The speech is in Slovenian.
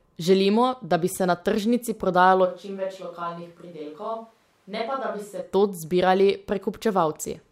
Želimo, da bi se na tržnici prodajalo čim več lokalnih pridelkov, ne pa da bi se tod zbirali prekupčevalci.